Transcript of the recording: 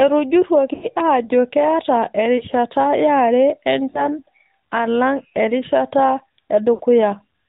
Etujurruoki aajo keeta erishata yare enchan alang erishata edukuya.